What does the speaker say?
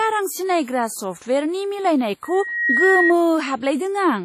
गारां सिनायग्रा सफ्टवेयारनि मिलायनायखौ गोमोहाबलायदों आं!